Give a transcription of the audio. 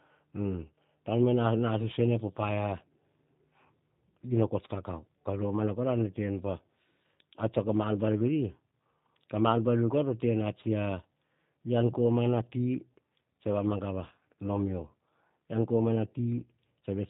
tauniva nasus ene po paia kots kakao. Ka romana kora nene tenu pa, tsiako a ma ar buar veri. Ka ma ar buar to tena tsi a ean komana a ti, tsa vets